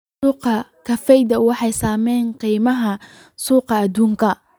Suuqa kafeega waxaa saameeya qiimaha suuqa adduunka.